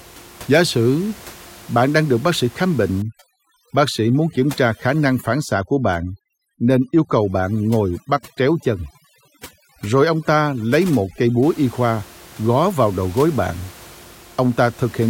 giả sử bạn đang được bác sĩ khám bệnh bác sĩ muốn kiểm tra khả năng phản xạ của bạn nên yêu cầu bạn ngồi bắt tréo chân rồi ông ta lấy một cây búa y khoa gõ vào đầu gối bạn ông ta thực hiện